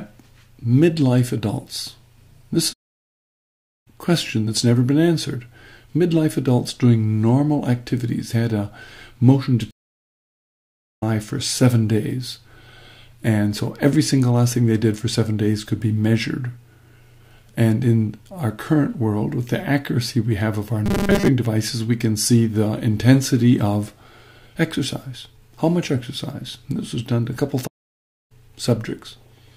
midlife adults. This question that's never been answered. Midlife adults doing normal activities had a motion detector thigh for seven days and so every single last thing they did for seven days could be measured. And in our current world, with the accuracy we have of our new measuring devices, we can see the intensity of exercise. How much exercise? And this was done to a couple subjects.